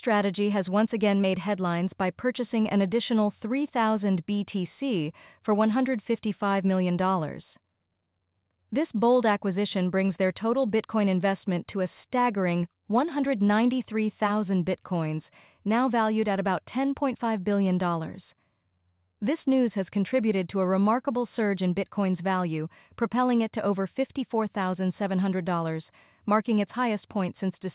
MicroStrategy has once again made headlines by purchasing an additional 3,000 BTC for $155 million. This bold acquisition brings their total Bitcoin investment to a staggering 193,000 Bitcoins, now valued at about $10.5 billion. This news has contributed to a remarkable surge in Bitcoin's value, propelling it to over $54,700, marking its highest point since